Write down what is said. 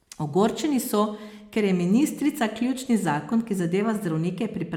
Ogorčeni so, ker je ministrica ključni zakon, ki zadeva zdravnike,